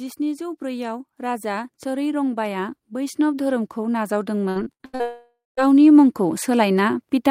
जिस्निजौ ब्रैआव, राजा चरैरंगबाया वैष्णव धोरोमखौ नाजावदोंमोन आरो गावनि मुंखौ सोलायना